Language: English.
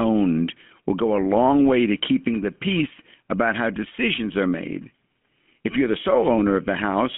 owned will go a long way to keeping the peace about how decisions are made. If you're the sole owner of the house